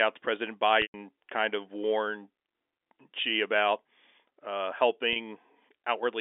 President Biden kind of warned Xi about uh, helping, outwardly